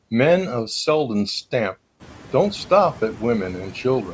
Men of Selden's stamp don't stop at women and children.